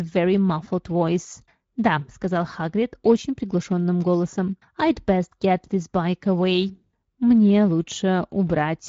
very muffled voice. Да, сказал Хагрид очень приглушенным голосом. I'd best get this bike away. Мне лучше убрать,